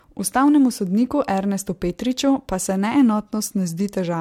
Ustavnemu sodniku Ernestu Petriču pa se neenotnost ne zdi težava.